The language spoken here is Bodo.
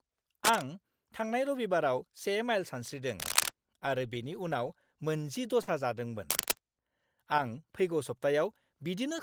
आं थांनाय रबिबाराव 1 माइल सानस्रिदों आरो बेनि उनाव मोन 10 ड'सा जादोंमोन। आं फैगौ सप्तायाव बिदिनो